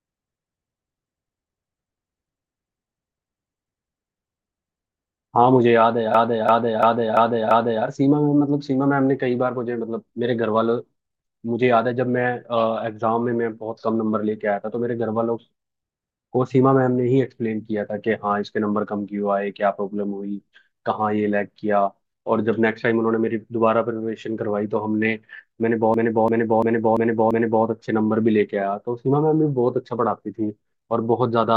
हाँ मुझे याद है यार सीमा मैम मतलब सीमा मैम ने कई बार मुझे मतलब मेरे घर वालों मुझे याद है जब मैं एग्जाम में मैं बहुत कम नंबर लेके आया था तो मेरे घर वालों कोसीमा मैम ने ही एक्सप्लेन किया था कि हाँ इसके नंबर कम क्यों आए क्या प्रॉब्लम हुई कहाँ ये लैग किया और जब नेक्स्ट टाइम उन्होंने मेरी दोबारा प्रिपरेशन करवाई तो हमने मैंने बहुत अच्छे नंबर भी लेके आया तो सीमा मैम भी बहुत अच्छा पढ़ाती थी और बहुत ज़्यादा